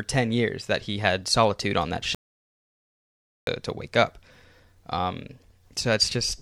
ten years that he had solitude on that ship to to wake up. Um, so it's just